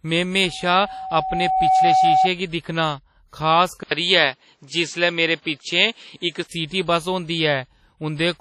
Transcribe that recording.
में म्हेशा अपने पिछले शीशे गी दिक्खनां, खास करियै जिसलै मेरे पिच्छें इक सिटी बस्स होंदी ऐ। उंʼदे